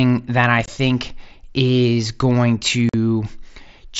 that I think is going to